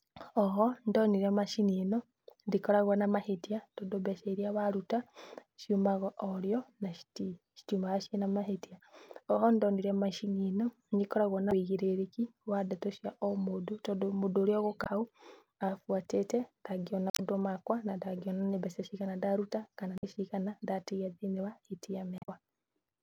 Oho nĩndonire macini ĩno ndĩkoragwo na mahĩtia, tondũ mbeca iria waruta ciumaga orĩo na citiumga ciĩna mahĩtia. Oho nĩndonire macini ĩno, nĩkoragwo na wĩigĩrĩrĩki wa ndeto cia o mũndũ, tondũ mũndũ ũrĩa ũgũka hau abuatĩte, ndangĩona maũndũ makwa na ndangĩona nĩ mbeca cigana ndaruta kana cigana ndatigia thĩiniĩ wa ATM